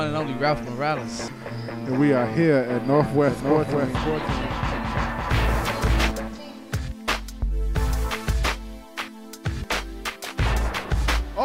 and only Ralph Morales. And we are here at Northwest Sports Arena.